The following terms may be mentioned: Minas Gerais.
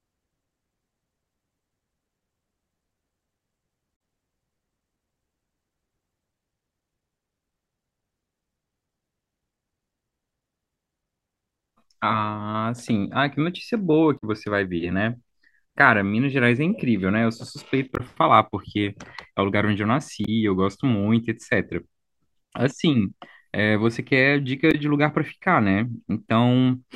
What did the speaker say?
Ah, sim. Ah, que notícia boa que você vai ver, né? Cara, Minas Gerais é incrível, né? Eu sou suspeito pra falar, porque é o lugar onde eu nasci, eu gosto muito, etc. Assim, é, você quer dica de lugar pra ficar, né? Então,